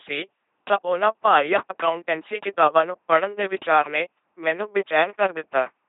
ਸੀ ਤਾਂ ਉਹਨਾਂ ਭਾਰੀਆਂ ਅਕਾਉਂਟੈਂਸੀ ਕਿਤਾਬਾਂ ਨੂੰ ਪੜ੍ਹਨ ਦੇ ਵਿਚਾਰ ਨੇ ਮੈਨੂੰ ਬੇਚੈਨ ਕਰ ਦਿੱਤਾ